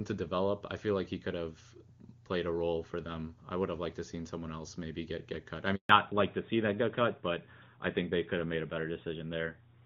to develop. I feel like he could have played a role for them. I would have liked to seen someone else maybe get get cut. I not like to see that get cut, but I think they could have made a better decision there